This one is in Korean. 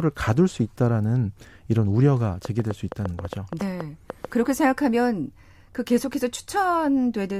가둘 수 있다라는 이런 우려가 제기될 수 있다는 거죠. 네. 그렇게 생각하면 그 계속해서 추천되는